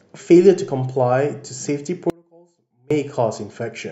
failure to comply to safety may cause infection